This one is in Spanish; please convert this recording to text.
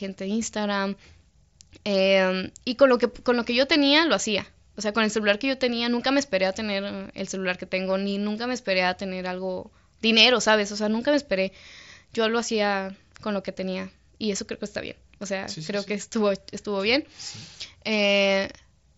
gente de Instagram, Em, y con lo, que, con lo que yo tenía, lo hacía. O sea, con el celular que yo tenía, nunca me esperé a tener el celular que tengo, ni nunca me esperé a tener algo, dinero, ¿sabes? O sea, nunca me esperé. Yo lo hacía con lo que tenía. Y eso creo que está bien. O sea, creo que estuvo, estuvo bien. Eh,